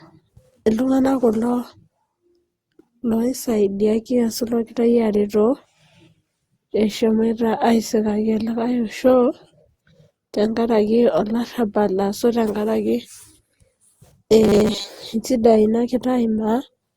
iltunganak kulo loisaidiaki aashu logirae are too eshomoito aisikaki olikae osho tenkaraki olarabal ashu tenkaraki eh injidai nagira aimaa